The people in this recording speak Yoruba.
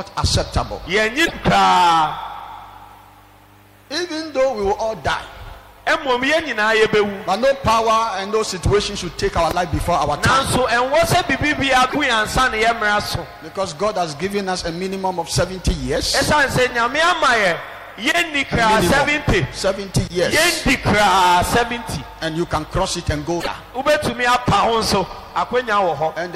acceptable. Yɛnyi ntum kaa. Even though we will all die mmom yɛn nyinaa yɛ bɛwu. but no power and no situation should take our life before our time. nanso ɛnwɔ sɛ biribi bi a yɛn ansa na yɛ mmerɛ so. because God has given us a minimum of seventy years. ɛsan sɛ nyame ama yɛ yɛn di kraa seventy. seventy years. yɛn di kraa seventy. and you can cross it and go wobɛtumi apa ho nso akonya wɔ hɔ. and